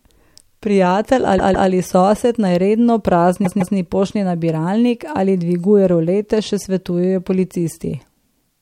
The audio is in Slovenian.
Prijatelj ali sosed naj redno prazni poštni nabiralnik ali dviguje rolete, še svetujejo policisti.